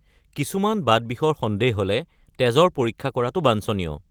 কিছুমান বাতবিষৰ সন্দেহ হ’লে তেজৰ পৰীক্ষা কৰাটো বাঞ্ছনীয়।